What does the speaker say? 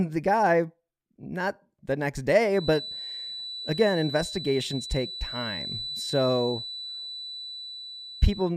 the guy not the next day, but again, investigations take time. So people